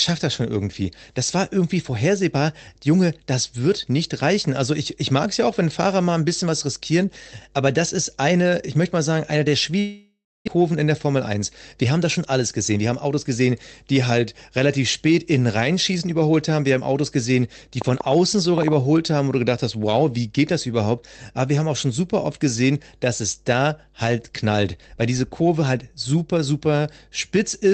schafft das schon irgendwie. Das war irgendwie vorhersehbar. Junge, das wird nicht reichen. Also ich, ich mag es ja auch, wenn Fahrer mal ein bisschen was riskieren, aber das ist eine, ich möchte mal sagen, eine der schwierigsten Kurven in der Formel 1. Wir haben da schon alles gesehen. Wir haben Autos gesehen, die halt relativ spät in Reinschießen überholt haben. Wir haben Autos gesehen, die von außen sogar überholt haben, oder gedacht hast, wow, wie geht das überhaupt? Aber wir haben auch schon super oft gesehen, dass es da halt knallt, weil diese Kurve halt super, super spitz ist.